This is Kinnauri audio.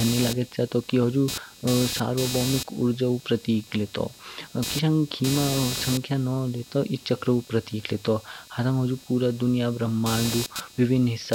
हने लगेच्य तो की हुजु सर्वभौमिक ऊर्जा प्रतीक ले तो। किशंग खेमा संख्या एह चारकु प्रतीक ले तो हतंग हुजु पूरा दुनिया ब्रह्मांडु विभिन हिस्सा